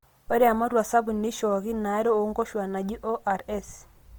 ore ematua sapuk neishooki inaare oonkoshuaak naji ORS